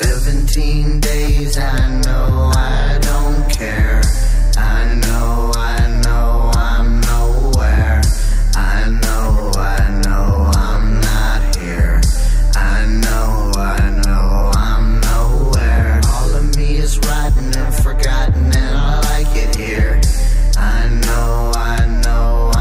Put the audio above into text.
17 days, I know I don't care. I know